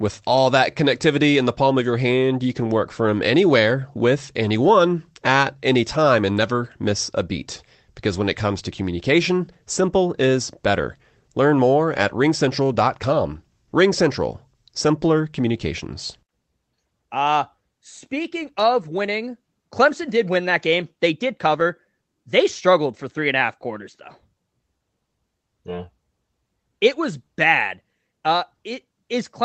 With all that connectivity in the palm of your hand, you can work from anywhere with anyone at any time and never miss a beat. Because when it comes to communication, simple is better. Learn more at ringcentral.com. RingCentral, simpler communications. Uh, speaking of winning, Clemson did win that game. They did cover. They struggled for three and a half quarters, though. Yeah. It was bad. Uh, it is